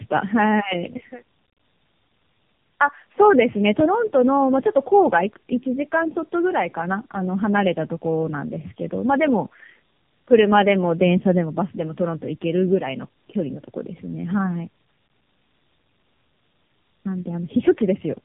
した。はい。あ、そうですね。トロントの、まあ、ちょっと郊外、1時間ちょっとぐらいかな、あの、離れたとこなんですけど、まあでも、車でも電車でもバスでもトロント行けるぐらいの距離のとこですね。はい。なんで、あの、避暑地ですよ。